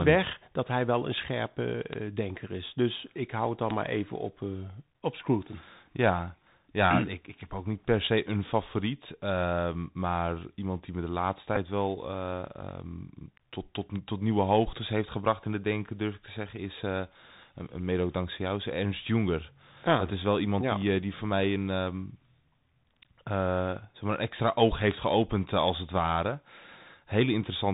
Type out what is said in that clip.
weg dat hij wel een scherpe eh, denker is. Dus ik hou het dan maar even op, uh, op Ja, ja ik, ik heb ook niet per se een favoriet. Ehm, maar iemand die me de laatste tijd wel eh, ehm, tot, tot, tot nieuwe hoogtes heeft gebracht in het denken, durf ik te zeggen, is mede ook dankzij jou, is Ernst Junger. Ah, dat is wel iemand die, die voor mij een, um, een extra oog heeft geopend, als het ware hele interessante